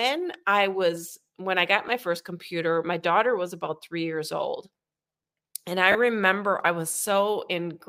I was when I got my first computer, my daughter was about 3 years old. And I remember I was so